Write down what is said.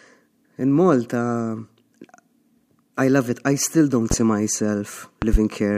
In Malta, I love it. I still don't see myself living here